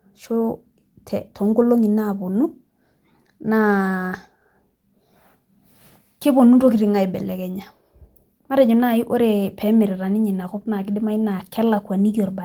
ashu too nkolongi naaapuonu, naa kepuonu ntokitin aibelekenya. matejo naji kidimayu naa ore pee emirita ninye ina kop naa kelakuaniki